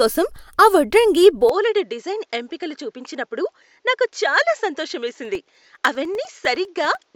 కోసం ఆ వడ్రంగి బోలెడు డిజైన్ ఎంపికలు చూపించినప్పుడు నాకు చాలా సంతోషమేసింది. అవన్నీ సరిగ్గా